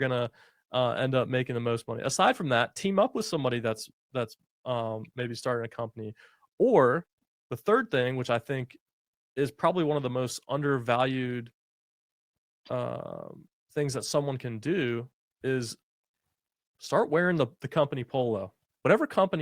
gonna uh, end up making the most money. Aside from that, team up with somebody that's that's um, maybe starting a company, or the third thing, which I think is probably one of the most undervalued um, things that someone can do is start wearing the, the company polo. Whatever company